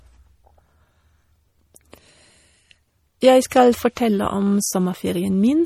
Jeg skal fortelle om sommerferien min.